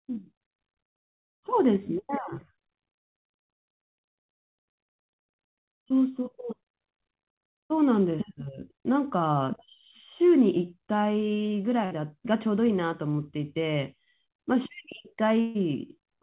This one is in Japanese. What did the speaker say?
うんそうですね。そうそう、そうなんです。なんか、週に1回ぐらいだ、がちょうどいいなと思っていて、まあ、週に1回、